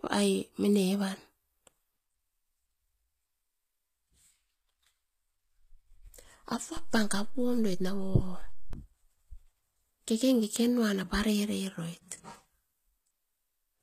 ai mine evan? Apuap pam kapuom roit nau o, keken keken nan apare reroit,